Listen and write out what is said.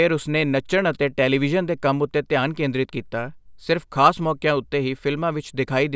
ਫਿਰ ਉਸਨੇ ਨੱਚਣ ਅਤੇ ਟੈਲੀਵਿਜ਼ਨ ਦੇ ਕੰਮ ਉੱਤੇ ਧਿਆਨ ਕੇਂਦਰਿਤ ਕੀਤਾ, ਸਿਰਫ਼ ਖ਼ਾਸ ਮੌਕਿਆਂ ਉੱਤੇ ਹੀ ਫ਼ਿਲਮਾਂ ਵਿੱਚ ਦਿਖਾਈ